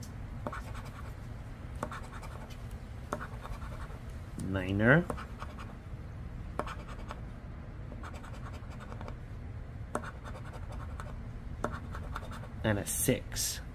and a 6.